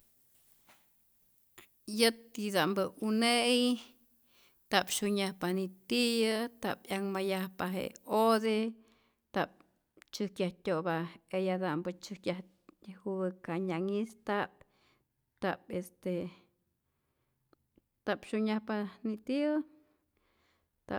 Yätita'mpä une'i ntap syunyajpa nitiyä, nta'p 'yanhmayajpa je ote, nta'p tzyäjkyajtyo'pa eyata'mpä tzyäjkyajupä kanya'nhista'p, nta'p este nta'p syunyajpa nitiyä, nta'p